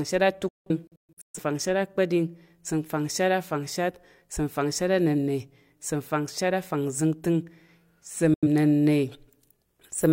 fangshat atukun, səm fangshat akpa̱ɗing, səm fangshat annəna̱, səm fangshat afangzəngtəng, səm nnəna̱, səm